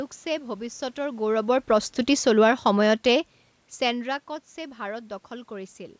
চেলুকছে ভৱিষ্যতৰ গৌৰৱৰ প্ৰস্তুতি চলোৱাৰ সময়তে চেণ্ড্ৰাকটছে ভাৰত দখল কৰিছিল।